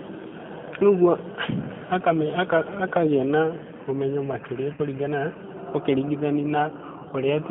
rĩu ũguo akagĩa ũmenyo makĩria kũringa na, ũkĩringithania na mũrutwo